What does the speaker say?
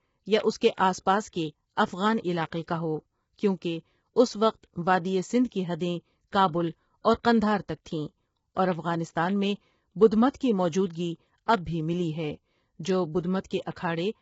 یا اس کے آسپاس کے افغان علاقے کا ھو کیوں کہ اس وقت وادی سندھ کی حدیں کابل اور قندھار تک تھیں اور افغانستان میں بدھ مت کی موجودگی اب بھی ملی ھی جو بدھ مت کے اکھاڑے